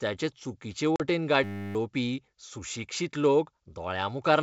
रस्त्याचे चुकीचे वटेन गाडी चलोवपी सुशिक्षीत लोक दोळ्यांमुखार